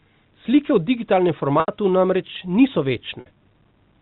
Slike v digitalnem formatu namreč niso večne.